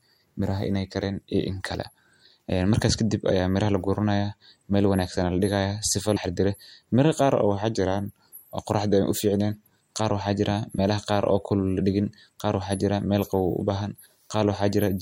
miraha inay karin in kala. Marka iska dib ayaa mirahay la gurunaya meel wanaagsan ay dhigaaya sifa taxadiray. Miray qaarkood oo xajiraan quruxda u fiicneen qaar waxaa jira meelah qaar oo kulul digin, qaarkood xajira meel qowweeyna u bahan. Qaar loo xajira